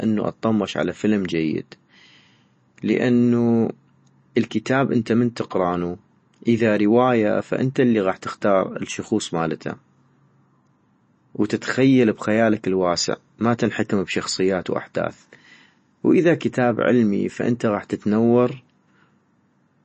انو اطمش على فلم جيد - لانوو الكتاب انت من تقرانو اذا رواية فانت غاح تختار الشخوص مالتا ، وتتخيل بخيالك الواسع، ماتنحكم بشخصيات واحداث، واذا كتاب علمي فانت غاح تتنور،